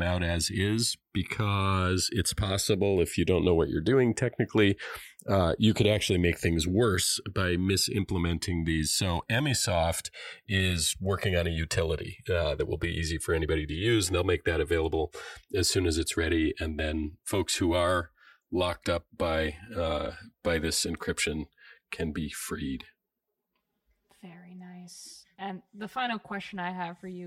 out as is because it's possible if you don't know what you're doing technically, uh, you could actually make things worse by misimplementing these. So, Emsisoft is working on a utility uh, that will be easy for anybody to use, and they'll make that available as soon as it's ready. And then folks who are locked up by uh, by this encryption can be freed. And the final question I have for you